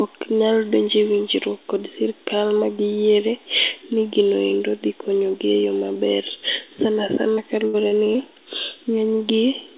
ok nyal donje winjruok kod sirkal magiyiere ni ginoendo dhi konyogi e yo maber. Sana sana kaluwore ni ng'enygi